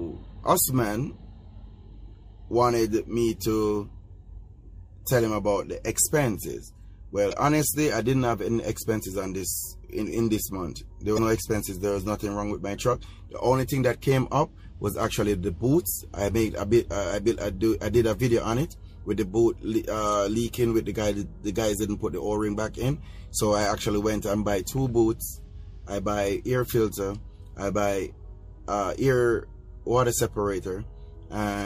Osman wanted me to tell him about the expenses. Well, honestly, I didn't have any expenses on this in, in this month. There no expenses. There was nothing wrong with my truck. The only thing that came up was actually the boots. I made a bit. I uh, built. I do. I did a video on it with the boot uh, leaking. With the guy. The guys didn't put the O-ring back in. So I actually went and buy two boots. I buy ear filter. I buy uh, ear water separator and